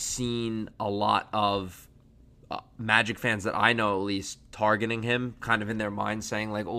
seen a lot of uh, Magic fans that I know, at least, targeting him kind of in their mind saying, like,